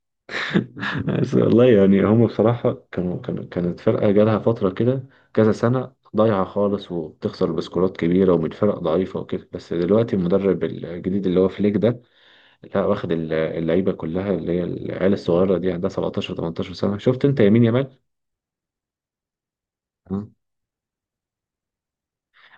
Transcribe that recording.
بس والله يعني هم بصراحة كانوا كانوا كانت فرقة جالها فترة كده كذا سنة ضايعة خالص وبتخسر بسكورات كبيرة ومن فرق ضعيفة وكده بس دلوقتي المدرب الجديد اللي هو فليك ده لا واخد ال- اللعيبة كلها اللي هي العيال الصغيرة دي عندها 17 18 سنة شفت انت يمين يامال مم.